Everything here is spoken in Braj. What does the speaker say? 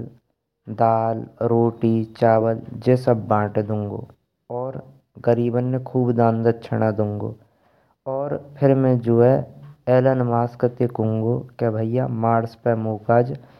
दाल रोटी चावल जे सब बाँट द्यूँगो। और गरीबन ने खूब दान दक्षिणा द्यूँगो और मैं जो है, एलोन मस्क ते कुँघो के भैया मार्स पे मू काज